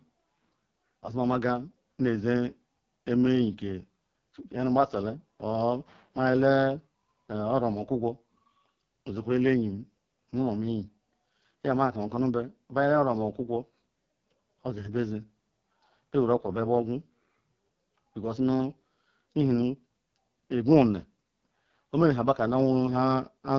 ozimaooga ezi eme-enyi ka aru gbazali or meyele oro omu okwukwo isu kwuru ele-enyim nwema enyi yama kama ko nube beyala nu oro-omuokwukwo ozoi hen bezi beqweru okwukwu be beqwu because ihenu eqwu ne oweru haba kanu oweru nhi